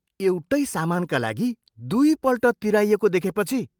एउटै सामानका लागि दुईपल्ट तिराइएको देखेपछि